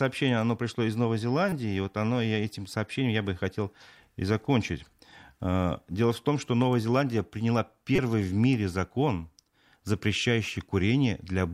сообщение, оно пришло из Новой Зеландии, и вот оно, я этим сообщением я бы хотел и закончить. Э, дело в том, что Новая Зеландия приняла первый в мире закон, запрещающий курение для